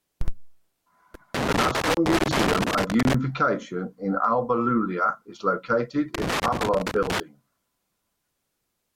The National Museum of Unification in Alba Iulia is located in the "Babylon" Building.